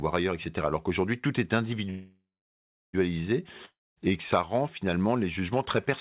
voir ailleurs, etc. Alors qu'aujourd'hui tout est individualisé et que ça rend finalement les jugements très